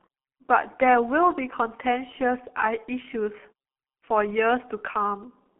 but there will be contentious I issues for years to come